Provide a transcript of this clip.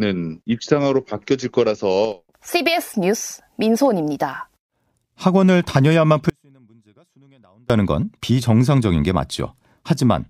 생기는 입상으로 바뀌어질 거라서 CBS 뉴스 민소원입니다. 학원을 다녀야만 풀 나온다는 건 비정상적인 게 맞죠. 하지만